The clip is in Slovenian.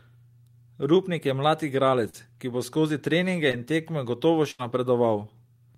Rupnik je mlad igralec, ki bo skozi treninge in tekme gotovo še napredoval.